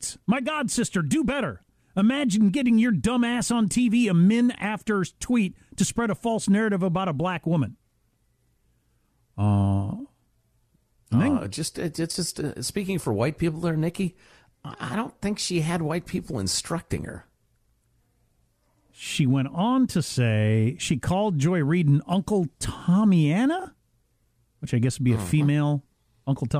My God, sister, do better. Imagine getting your dumb ass on TV a min after tweet to spread a false narrative about a black woman. Uh, uh just it's just uh, speaking for white people there, Nicki. I don't think she had white people instructing her. She went on to say she called Joy Reid an Uncle Tommyanna, which I guess would be a uh-huh. female Uncle